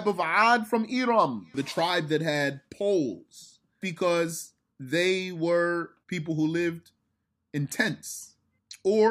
of Ad from Iram, the tribe that had poles, because they were people who lived in tents or